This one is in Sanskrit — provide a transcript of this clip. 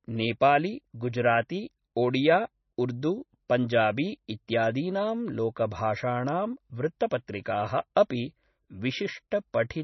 नेपाली, गुजराती, ओडिया, उर्दू, पञ्जाबी इत्यादीनां लोकभाषाणां वृत्तपत्रिकाः अपि विशिष्टपठितृभिः